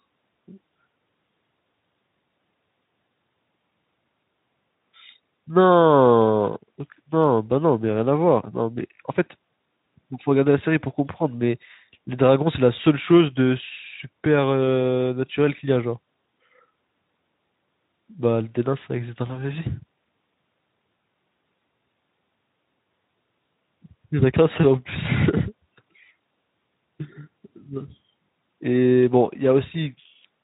Non, ok, non, bah non, mais rien à voir. Non, mais en fait, Bon, faut regarder la série pour comprendre, mais les dragons, c'est la seule chose de super euh, naturel qu'il y a, genre. Bah, le dédain, ça existe dans la vraie vie. Il y en a qu'un seul en plus. Et bon, il y a aussi